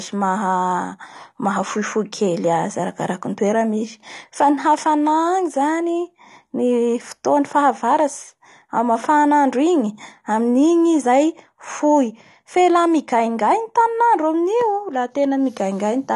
sy maha fohifohy kely azy arakarakin'ny toera misy fe ny hafana agny zany ny fotoan'ny faha varatsy amin'ny mafana andro igny. Amin'ny igny i zay fohy fe la migigay ny taninandro aminio la tena migaigay ny